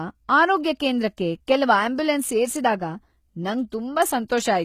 ಆರೋಗ್ಯ ಕೇಂದ್ರಕ್ಕೆ ಕೆಲವ್ ಆಂಬ್ಯುಲೆನ್ಸ್ ಸೇರ್ಸಿದಾಗ್ ನಂಗ್ ತುಂಬಾ ಸಂತೋಷ